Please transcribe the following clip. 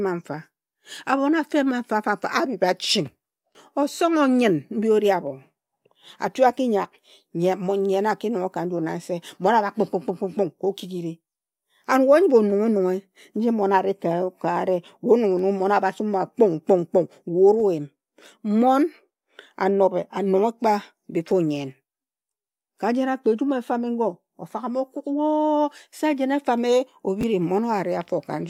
mma mfa. Abhon afe mma nfa nfa abhib aching. Oson enyin mbi ori abho. Atu a ki nyak m nyen a ki nunghe ka nju na nse, mmon abhak kpu-kpu-kpu-kpung ka okiriri. And we onyum o nunghe onunghe nji mon ari ka ka ere. We onunghe onunghe mon abha sum wa kpung kpung kpung we aru nyim. Mmon a nobhe a nunghi kpa before nyen. Ka jen a kpe ejum e fam i ngo, o kuk wo! o! o! se jen efam e h, o bhiri, mon o a ari afo ka nju.